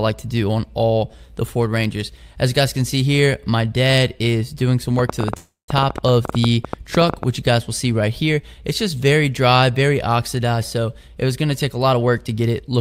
like to do on all the Ford Rangers. As you guys can see here, my dad is doing some work to the top of the truck, which you guys will see right here. It's just very dry, very oxidized, so it was gonna take a lot of work to get it